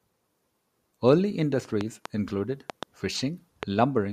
Early industries included fishing, lumbering